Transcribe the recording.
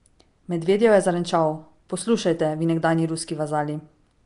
Medvedjev je zarenčal: 'Poslušajte, vi nekdanji ruski vazali.